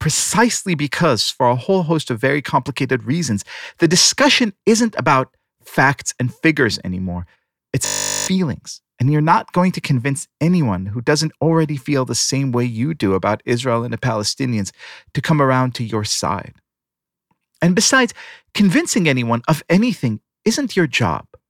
precisely because, for a whole host of very complicated reasons, the discussion isn't about facts and figures anymore. It's feelings. And you're not going to convince anyone who doesn't already feel the same way you do about Israel and the Palestinians to come around to your side. And besides, convincing anyone of anything isn't your job.